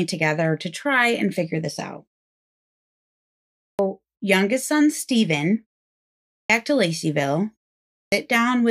together to try and figure this out. So, youngest son Stephen back to Laceyville sit down with